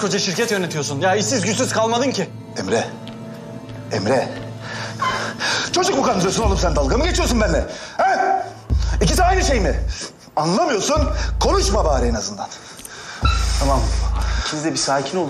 şirket yönetiyorsun. Ya işsiz güçsüz kalmadın ki. Emre. Emre. Çocuk mu kandırıyorsun oğlum sen dalga mı geçiyorsun benimle? He? İkisi aynı şey mi? Anlamıyorsun. Konuşma bari en azından. Tamam. İkiniz de bir sakin olun.